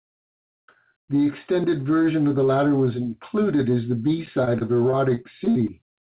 The extended version of the latter was included as the B-side of "Erotic City".